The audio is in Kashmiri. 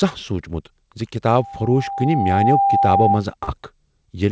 زانٛہہ سوٗنٛچمت ز کتاب فروش كٕنہِ میٲنیو كِتابو منزٕ اكھ ، ییلہِ